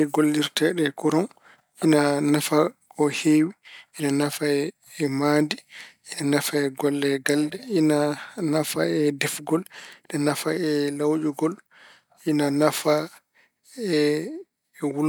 gollirteeɗe kuraŋ ina nafa ko heewi. Ina nafa e mahdi. Ina nafa e golle galle. Ina nafa e defgol. Ina nafa e lawƴgol. Ina nafa e